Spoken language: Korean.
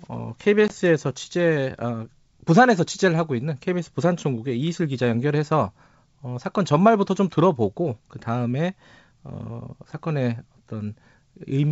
어, KBS에서 취재, 어, 부산에서 취재를 하고 있는 KBS 부산총국의 이슬 기자 연결해서 어, 사건 전말부터 좀 들어보고 그 다음에 어, 사건의 어떤